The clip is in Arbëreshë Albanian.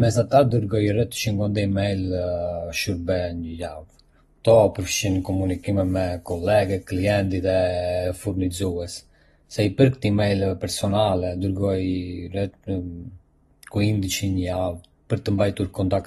mesatare, dërgoj rreth cinquanta email pune në javë. Këto përfshijnë komunikime me kolegë, klientë dhe furnizues. Sa i përket email-eve personale, dërgoj rreth quindici në javë, për të mbajtur kontakt